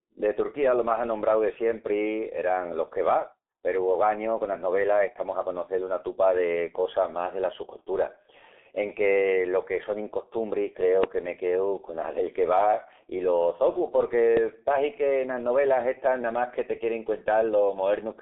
De Turquía lo mas anombrau de siempri eran los kebab peru ogañu conas novelas, estamus a conocel una tupa de cosas más dela su coltura. Enque lo que sonin costumbris creu que me queu cona del kebab i los zocus porque pahi que enas novelas estas namás que te quierin cuental lo moernus